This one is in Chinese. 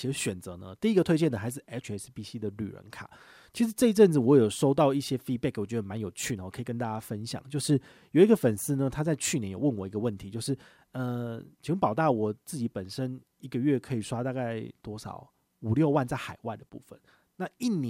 些选择呢？第一个推荐的还是 HSBC 的旅人卡。其实这一阵子我有收到一些 feedback，我觉得蛮有趣的，我可以跟大家分享。就是有一个粉丝呢，他在去年有问我一个问题，就是呃，请问宝大我自己本身一个月可以刷大概多少五六万在海外的部分？那一年